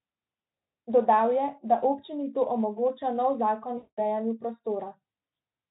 Dodal je, da občini to omogoča nov zakon urejanju prostora.